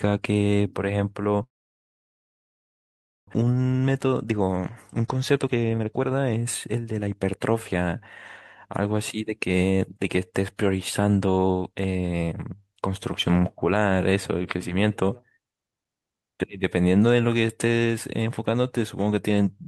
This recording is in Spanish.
que, por ejemplo, un método, digo, un concepto que me recuerda es el de la hipertrofia, algo así de que, de que estés priorizando eh, construcción muscular, eso, el crecimiento. Y Dependiendo de lo que estés enfocándote, supongo que tienen